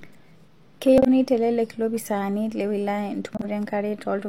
Keyieu neitelelek lopisaani le wilaya entumoto enkare too